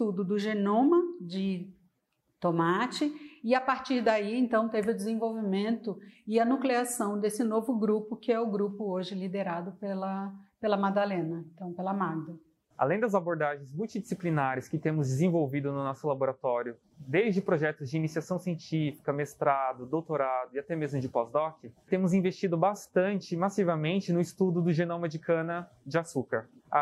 estudo do genoma de tomate, e a partir daí, então, teve o desenvolvimento e a nucleação desse novo grupo, que é o grupo hoje liderado pela, pela Madalena, então, pela Magda. Além das abordagens multidisciplinares que temos desenvolvido no nosso laboratório, desde projetos de iniciação científica, mestrado, doutorado e até mesmo de pós-doc, temos investido bastante, massivamente, no estudo do genoma de cana de açúcar.